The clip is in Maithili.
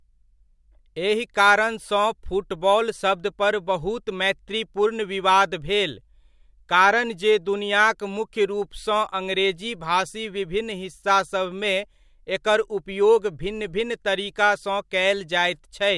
एहि कारणसँ फुटबॉल शब्द पर बहुत मैत्रीपूर्ण विवाद भेल, कारण जे दुनियाक मुख्य रूपसँ अङ्ग्रेजी भाषी विभिन्न हिस्सासभमे एकर उपयोग भिन्न भिन्न तरीकासँ कयल जाइत छै।